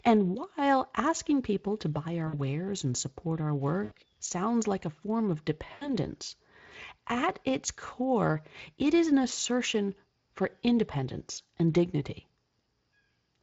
And while asking people to buy our wares and support our work sounds like a form of dependence, at its core, it is an assertion for independence and dignity.